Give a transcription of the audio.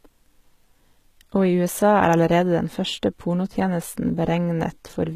Og i USA er allerede den første pornotjenesten beregnet for